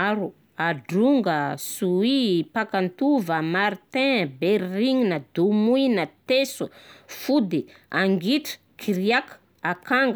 maro: adronga, sohihy, mpakantova, martin, berirignina, domoina, teso, fody, angitry, kiriaka, akanga,